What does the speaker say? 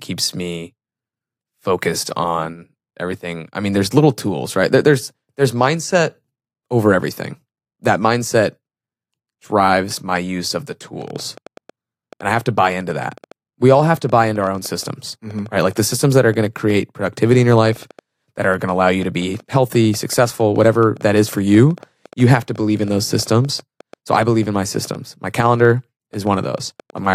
keeps me focused on everything. I mean, there's little tools, right? There's, there's mindset over everything. That mindset drives my use of the tools. And I have to buy into that. We all have to buy into our own systems, mm-hmm. right? Like the systems that are going to create productivity in your life, that are going to allow you to be healthy, successful, whatever that is for you you have to believe in those systems. So I believe in my systems. My calendar is one of those. My